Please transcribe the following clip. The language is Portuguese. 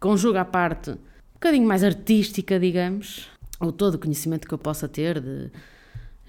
conjuga a parte um bocadinho mais artística, digamos, ou todo o conhecimento que eu possa ter de